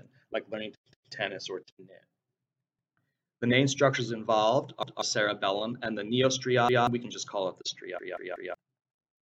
like learning to play tennis or to knit. The main structures involved are the cerebellum and the neostriatum. We can just call it the striatum.